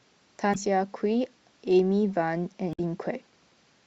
Tan Siah Kwee Amy Van and Justin Quek